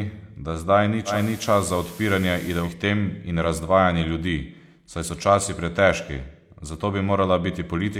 da zdaj ni čas za odpiranje ideoloških tem in razdvajanje ljudi, saj so časi pretežki, zato bi morala biti politika